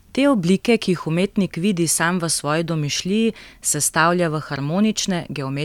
Te oblike, ki jih umetnik vidi sam v svoji domišljiji, sestavlja v harmonične,